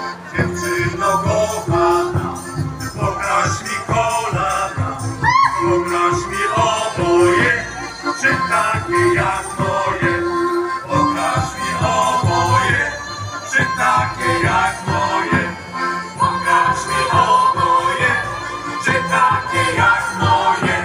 takie jak moje Pokaż mi oboje, czy takie jak moje